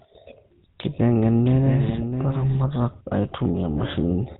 Keitengenere ilaramatak aitumia imashinini